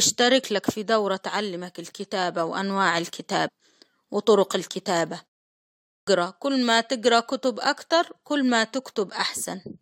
اشترك لك في دورة تعلمك الكتابة وأنواع الكتابة، وطرق الكتابة، وإجرا كل ما تجرا كتب أكتر كل ما تكتب أحسن،